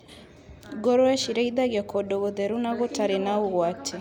Ngũrũwe cirarĩithio kũndũ gũtheru na gũtarĩ na ũgwati.